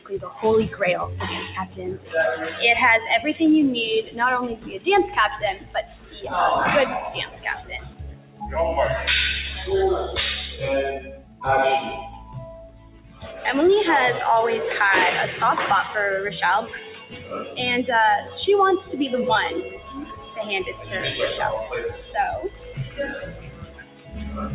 the holy grail for dance captains. It has everything you need, not only to be a dance captain, but to be a good dance captain. Emily has always had a soft spot for Richelle, and uh, she wants to be the one to hand it to Richelle. So,